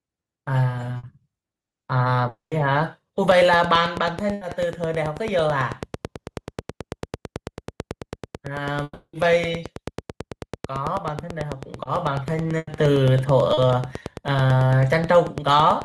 À, à hả? Ủa, vậy là bạn bạn thân là từ thời đại học tới giờ à? À vậy có bạn thân đại học cũng có bạn thân à, từ thuở à, Trăn Trâu cũng có.